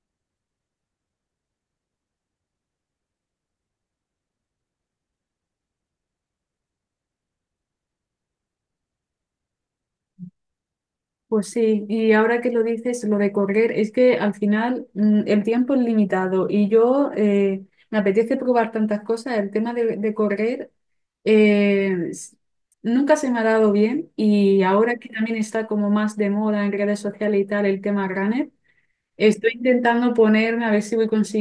pues sí. Y ahora que lo dices, lo de correr, es que al final mm, el tiempo es limitado y yo eh, me apetece probar tantas cosas. El tema de, de correr eh, s- nunca se me ha dado bien y ahora que también está como más de moda en redes sociales y tal el tema runner. Estoy intentando ponerme a ver si voy consiguiendo